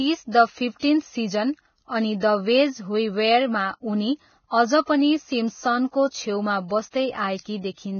तिस the fifteenth season' अनि 'the way we were' मा उनी अझ पनि सिम्पसनको छेउमा बस्दै आएकी देखाइन्छिन्।